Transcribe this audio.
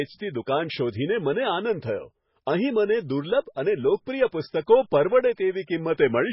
વેચતી દુકાન શોધીને મને આનંદ થયો. અહીં મને દુર્લભ અને લોકપ્રિય પુસ્તકો પરવડે તેવી કિંમતે મળી